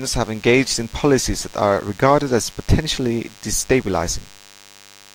have engaged in policies that are regarded as potentially destabilizing.